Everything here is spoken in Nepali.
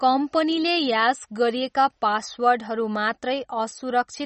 कम्पनीले ह्यास गरिएका पासवर्डहरू मात्रै असुरक्षित